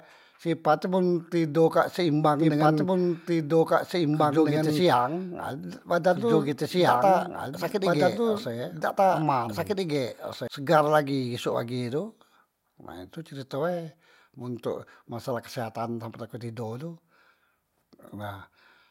sipat e men tido kak seimbang dengan kerjo kite siang ha badan tu dak te saket igek rase e aman, segar lagi esok pagi tu, ha tu cerito e men ntok masalah kesehatan sampe takot tido tu nah.